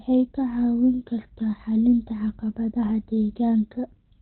waxay kaa caawin kartaa xallinta caqabadaha deegaanka.